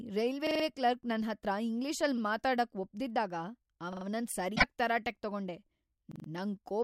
railway clerk ನನ್ಹತ್ರ ಇಂಗ್ಲಿಷಲ್ಲ್ ಮಾತಾಡೋಕ್‌ ಒಪ್ದಿದ್ದಾಗ ಅವ್ನನ್ನ ಸರ್ಯಾಗ್‌ ತರಾಟೆಗ್‌ ತಗೊಂಡೆ, ನಂಗ್‌ ಕೋಪ